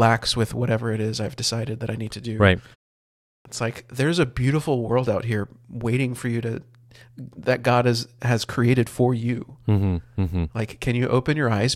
lax with whatever it is I've decided that I need to do. Right. It's like there's a beautiful world out here waiting for you to that God has has created for you. Mm-hmm, mm-hmm. Like, can you open your eyes?